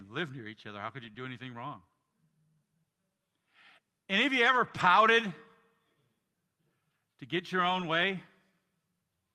live near each other. How could you do anything wrong? Any of you ever pouted to get your own way?